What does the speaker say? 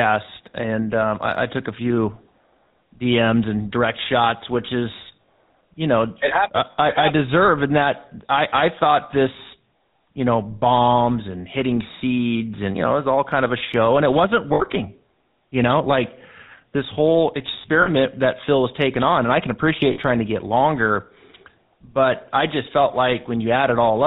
podcast, and um, I, I took a few DMs and direct shots, which is, you know, it happens. I, it happens. I deserve in that I I thought this, you know, bombs and hitting seeds, and you know, it was all kind of a show, and it wasn't working. You know, like this whole experiment that Phil was taking on, and I can appreciate trying to get longer, but I just felt like when you add it all